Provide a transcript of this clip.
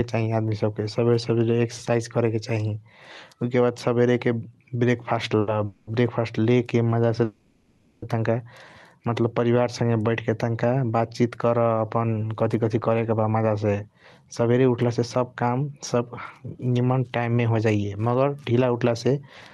चाही आदमी सब के सबेरे सबेरे एक्सर्साइज़ करे के चाही उके बाद सबेरे ब्रेक्फस्ट ला । ब्रेआकफस्ट ले के मज़ा से तनका मतलब परिवार संगे बैठ के तनका बात चीट कर अपन कथी कथी करे के बा मज़ा से । सबेरे उथला से सब काम सब निमन टाइम मे होजाइया मगर ढीला उठालसे सब